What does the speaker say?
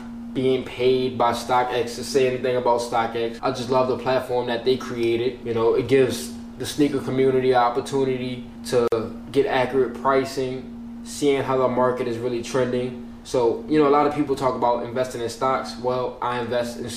being paid by StockX to say anything about StockX. I just love the platform that they created. You know, it gives the sneaker community opportunity to get accurate pricing, seeing how the market is really trending. So, you know, a lot of people talk about investing in stocks. Well, I invest in